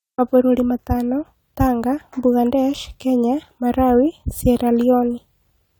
Mabũruri matano: Tanga, Mbugandesh, Kenya, Marawi, Sieraloni